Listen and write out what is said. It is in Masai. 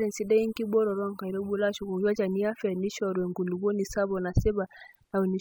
sidai enkibooroto oo nkaitubulu, ashukoki olchani afya, neishoru enkulupuoni sapuk nasipa